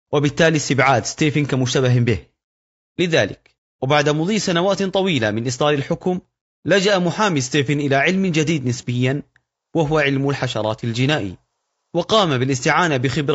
وبالتالي استبعاد ستيفن كمشتبه به لذلك وبعد مضي سنوات طويلة من إصدار الحكم لجأ محامي ستيفن إلى علم جديد نسبيا وهو علم الحشرات الجنائي وقام بالاستعانة بخبرات